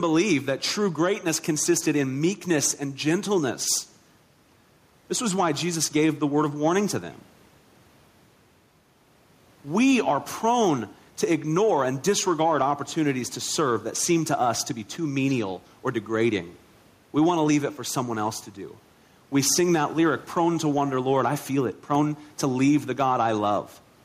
believe that true greatness consisted in meekness and gentleness. This was why Jesus gave the word of warning to them. We are prone to ignore and disregard opportunities to serve that seem to us to be too menial or degrading. We want to leave it for someone else to do we sing that lyric, prone to wonder, Lord, I feel it, prone to leave the God I love.